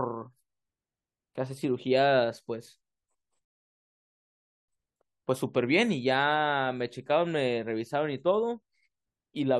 que hace cirugías, pues pues súper bien y ya me checaron, me revisaron y todo. Y la